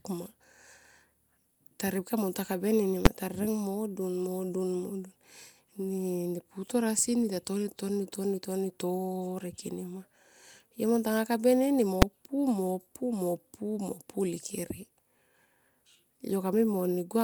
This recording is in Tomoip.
ma. Toripka mo ntanga kaben enima ta rieng mo dun mo dun modun, ne putor asini tatoni torek, torek enima. Yo mo ntanga kaben eni mo pu mopu, mopu, mopu likere. Yo kamogua